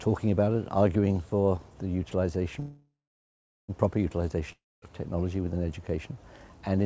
talking about it, arguing for the utilisation, proper utilisation of technology within education, and